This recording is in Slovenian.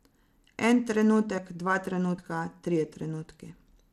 En trenutek, dva trenutka, trije trenutki.